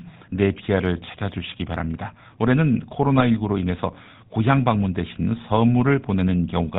네피아를 찾아주시기 바랍니다. 올해는 코로나19로 인해서 고향 방문 대신 선물을 보내는 경우가